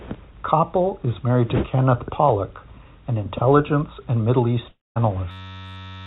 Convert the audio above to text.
Koppel is married to Kenneth Pollack, an intelligence and Middle East analyst.